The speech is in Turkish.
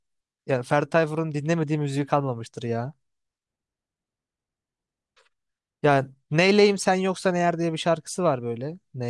yani Ferdi Tayfur'un dinlemediği müziği kalmamıştır ya. Yani neyleyim sen yoksan eğer diye bir şarkısı var böyle.